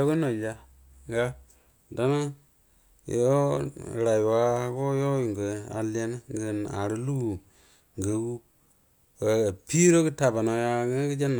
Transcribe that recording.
away noija ga danca you rawuya go yuoyungo alliya narə lugu naagu affi gudo gəta ba haw yan ngwv gajannaw